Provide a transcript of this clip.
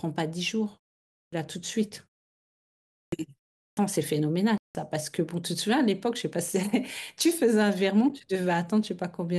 prend pas dix jours. l'as tout de suite. C'est attends, c'est phénoménal ça, parce que bon, tu te souviens à l'époque, je sais pas si tu faisais un virement, tu devais attendre, je sais pas combien